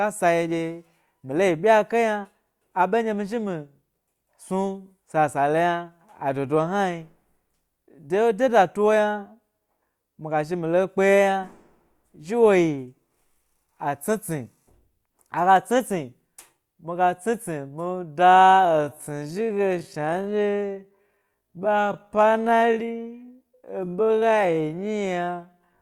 ga sa ye dye mi lo yi byake yna aɓe ɗye ma zhi mi wo sasale yna a ɗoɗo nnan, de de datu wo yna mi ga zhi mi lo kpeye yna zhi wo yi a tsini tsni aqa tsni tsni mi ga tsni tsni mi da etsni zhi ge shnaɗye ɓe a panari eɓe ga yi nyi yna